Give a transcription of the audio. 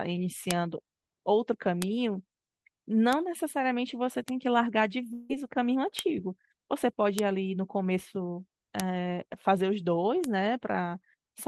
iniciando outro caminho, não necessariamente você tem que largar de vez o caminho antigo. Você pode ali no começo, eh, fazer os dois, né, para só